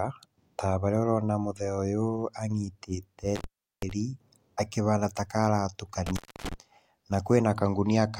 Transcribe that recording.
ta haríĩ ũrona mũthee ũyũ anyitĩte tĩri akĩhana takaaratukania, na kwĩna kagunia ka